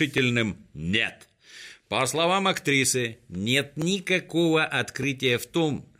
решительным «нет». По словам актрисы, нет никакого открытия в том,